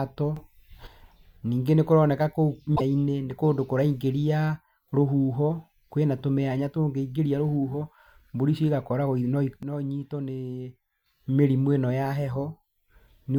kũhatwo. Ningĩ nĩ kũronekana kũu mĩenya-inĩ nĩ kũraingĩria rũhuho, kwĩna tũmĩanya tũngĩingĩria rũhuho mbũri icio igakoragwo no inyitwo nĩ mĩrimũ ĩno ya heho, nĩ